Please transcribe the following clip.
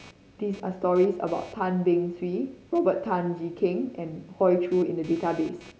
there are stories about Tan Beng Swee Robert Tan Jee Keng and Hoey Choo in the database